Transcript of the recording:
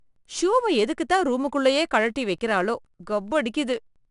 ஷூவை எதுக்குதான் ரூமுக்குள்ளயே கழட்டி வெக்கறாளோ, கப் அடிக்குது.